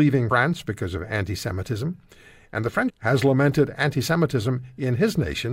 leaving France because of anti Semitism. And the French has lamented anti Semitism in his nation,